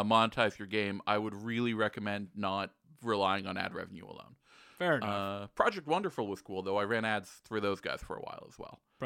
monetize your game, I would really recommend not relying on ad revenue alone. Fair uh, enough. Uh, Project Wonderful was cool, though. I ran ads for those guys for a while as well.